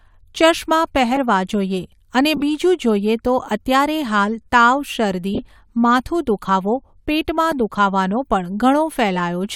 ચશ્મા પહેરવા જોઈએ, અને બીજું જોઈએ તો અત્યારે હાલ તાવ, શરદી, માથાનો દુઃખાવો, પેટમાં દુઃખાવાનો પણ ઘણો ફેલાવો